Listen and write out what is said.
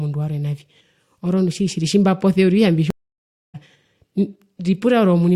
omundu warwe navi, orondu tjiri tjiri tjimbaose mbitjiwa mm ripura uriri omuni